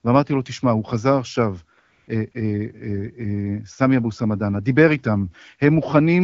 ואמרתי לו, תשמע, הוא חזר עכשיו. אה, אה, אה, סמי אבו סמדאנה, דיבר איתם. הם מוכנים